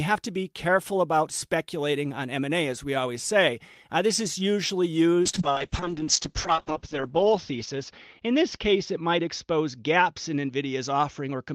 have to be careful about speculating on M&A, as we always say. Uh, this is usually used by pundits to prop up their bull thesis. In this case, it might expose gaps in Nvidia's offering or